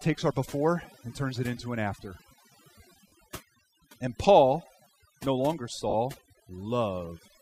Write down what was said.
takes our before and turns it into an after. And Paul, no longer Saul, loved